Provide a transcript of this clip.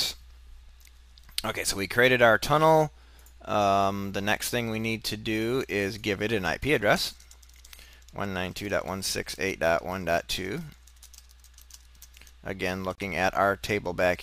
Okay, so we created our tunnel. Um, the next thing we need to do is give it an IP address, 192.168.1.2. Again, looking at our table back